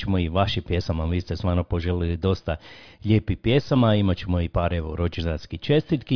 ćemo i vaši pjesama, vi ste stvarno poželili dosta lijepih pjesama, imat ćemo i par evo rođendanskih čestitki,